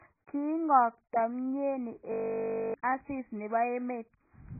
Kikotok mnyeni asis nebo emet.